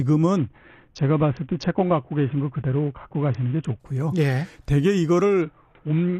지금은 제가 봤을 때 채권 갖고 계신 거 그대로 갖고 가시는 게 좋고요. 예. 대개 이거를 옮,